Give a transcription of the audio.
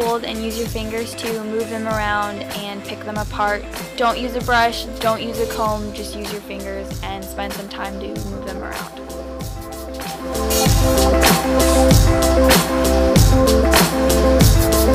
cooled and use your fingers to move them around and pick them apart. Don't use a brush, don't use a comb, just use your fingers and spend some time to move them around.